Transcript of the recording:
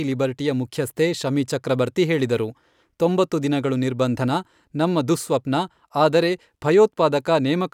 ಲಿಬರ್ಟಿಯ ಮುಖ್ಯಸ್ಥೆ ಶಮಿ ಚಕ್ರಬರ್ತಿ ಹೇಳಿದರು, ತೊಂಬತ್ತು ದಿನಗಳು ನಿರ್ಬಂಧನ, ನಮ್ಮ ದುಃಸ್ವಪ್ನ ಆದರೆ ಭಯೋತ್ಪಾದಕ